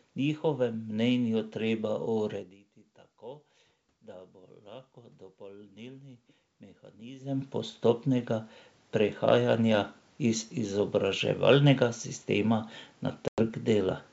njihovem mnenju treba urediti tako, da bo lahko dopolnilni mehanizem postopnega prehajanja iz izobraževalnega sistema na trg dela.